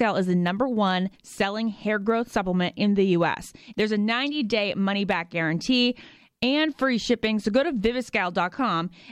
is the number one selling hair growth supplement in the US. There's a 90 day money back guarantee and free shipping. So go to viviscal.com